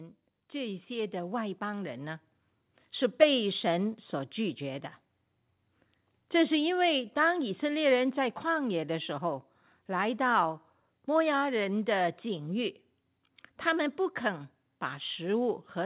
这些的外邦人呢，是被神所拒绝的。这是因为，当以色列人在旷野的时候，来到摩押人的境遇，他们不肯把食物和